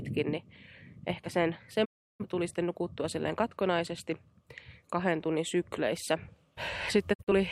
pitkin, niin ehkä sen, sen tuli sitten nukuttua silleen katkonaisesti kahden tunnin sykleissä. Sitten tuli